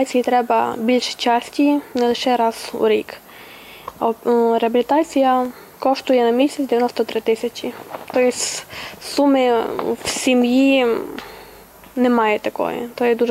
треба більш часті, не лише раз у рік. Реабілітація коштує на місяць 93 тисячі. Тобто суми в сім'ї немає такої. То є дуже